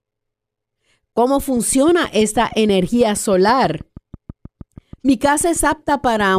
¿Cómo funciona esta energía solar? Mi casa es apta para